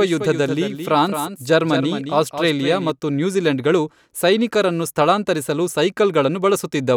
ವಿಶ್ವ ಯುದ್ಧದಲ್ಲಿ, France, Germany, Australia ಮತ್ತು ನ್ಯೂಜಿಲೆಂಡ್ಗಳು ಸೈನಿಕರನ್ನು ಸ್ಥಳಾಂತರಿಸಲು ಸೈಕಲ್ಗಳನ್ನು ಬಳಸುತ್ತಿದ್ದವು.